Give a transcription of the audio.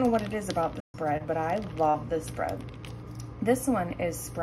know what it is about this bread, but I love this bread. This one is Sprouted